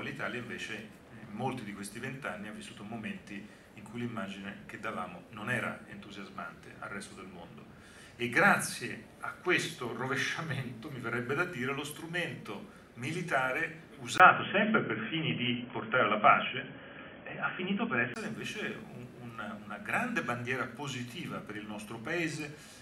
l'Italia invece, in eh, molti di questi vent'anni, ha vissuto momenti in cui l'immagine che davamo non era entusiasmante al resto del mondo. E grazie a questo rovesciamento, mi verrebbe da dire, lo strumento militare usato sempre per fini di portare alla pace, eh, ha finito per essere invece un, una, una, grande bandiera positiva per il nostro paese,